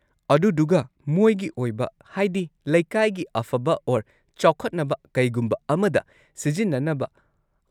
ꯑꯗꯨꯗꯨꯒ ꯃꯣꯏꯒꯤ ꯑꯣꯏꯕ ꯍꯥꯏꯗꯤ ꯂꯩꯀꯥꯏꯒꯤ ꯑꯐꯕ ꯑꯣꯔ ꯆꯥꯎꯈꯠꯅꯕ ꯀꯩꯒꯨꯝꯕ ꯑꯃꯗ ꯁꯤꯖꯤꯟꯅꯅꯕ